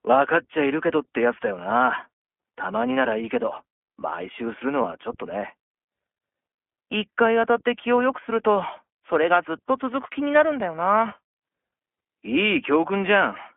わかっちゃいるけどってやつだよな。たまにならいいけど、毎週するのはちょっとね。一回当たって気を良くすると、それがずっと続く気になるんだよな。いい教訓じゃん。